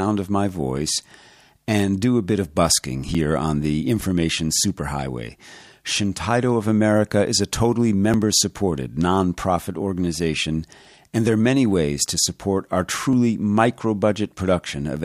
of my voice and do a bit of busking here on the information superhighway. Shintaido of America is a totally member supported nonprofit organization, and there are many ways to support our truly micro budget production of